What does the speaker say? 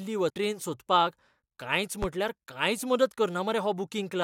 दिल्ली train सोदपाक कांयच म्हटल्यार कांयच मदत कन्ना मरे हो बूकिंग क्लार्क!